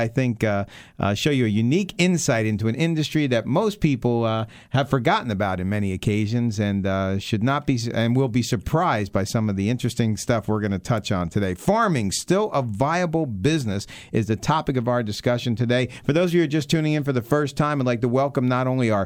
I think, uh, uh, show you a unique insight into an industry that most people uh, have forgotten about in many occasions and uh, should not be and will be surprised by some of the interesting stuff we're going to touch on today. Farming, still a viable business, is the topic of our discussion today. For those of you who are just tuning in for the first time, I'd like to welcome not only our